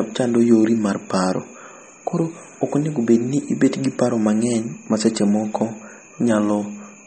kata yori mar paro koro ok enego bed ni e bet gi paro mangeny ma seche moko nyalo